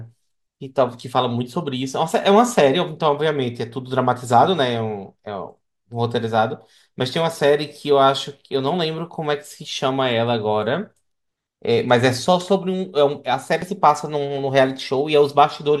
que, tal, que fala muito sobre isso. É uma sé- é uma série, então, obviamente, é tudo dramatizado, né? É um, é um roteirizado. Mas tem uma série que eu acho que eu não lembro como é que se chama ela agora. É, mas é só sobre um, é um- A série se passa num, num reality show e é os bastidores